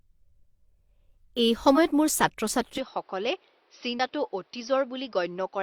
এই সময়ত মোৰ ছাত্ৰ ছাত্ৰীসকলে চিন্তাটো অতীজৰ বুলি গণ্য